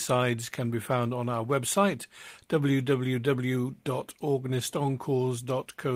besides, can be found on our website www.organistencores.co.uk,